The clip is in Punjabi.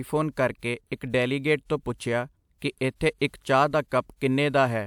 ਟੈਲੀਫੋਨ ਕਰਕੇ ਇੱਕ ਡੈਲੀਗੇਟ ਤੋਂ ਪੁੱਛਿਆ ਕਿ ਇੱਥੇ ਇੱਕ ਚਾਹ ਦਾ ਕੱਪ ਕਿੰਨੇ ਦਾ ਹੈ.